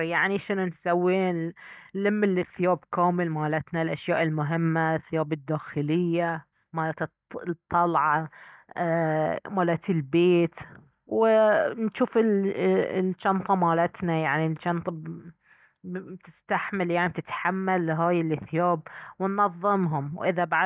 يعني شنو نسوي نلم الثياب كامل مالتنا الاشياء المهمة الثياب الداخلية مالت الطلعة ايه مالت البيت ونشوف الشنطة مالتنا يعني الشنطة بتستحمل يعني بتتحمل هاي الثياب وننظمهم واذا بعد